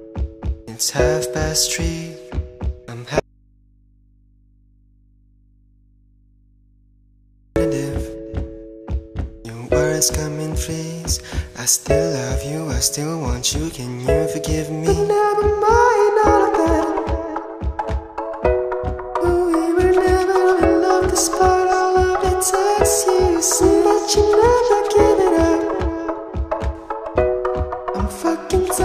It's half past three. I'm half repetitive Your words come in threes. I still love you, I still want you. Can you forgive me? But never mind all of that. We were never in love despite you never give it up. I'm fucking